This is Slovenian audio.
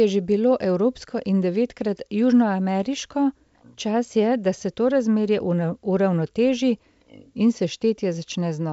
je že bilo evropsko in devetkrat južnoameriško, čas je, da se to razmerje uravnoteži in se štetje začne